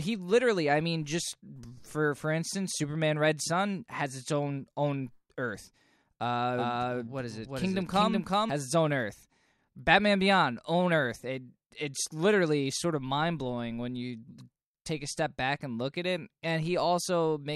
he literally, I mean, just for for instance, Superman Red Sun has its own own Earth. Uh, what is it? Kingdom Come has its own Earth. Batman Beyond own Earth. It it's literally sort of mind blowing when you take a step back and look at it. And he also makes